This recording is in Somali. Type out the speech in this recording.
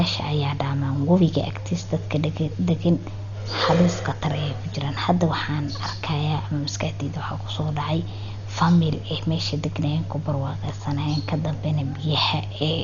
ayaa dhammaan wobiga agteyst dadka degen. Deggan halis qatar jira. Hadda waxaan arkaya ama miska etiida waxaa ku soo dhacay famil-ee meesha degdegen kubar waqo e sannad dhabban. Biyaha ee